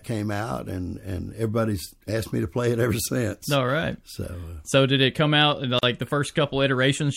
came out, and and everybody's asked me to play it ever since. All right. So uh, so did it come out like the first couple iterations